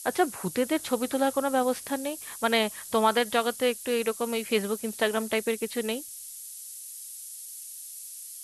আচ্ছা ভূতেদের ছবি তোলার কোনো ব্যবস্থা নেই মানে তোমাদের জগতে একটু এরকম এই ফেসবুক ইনস্টাগ্রাম টাইপের কিছু নেই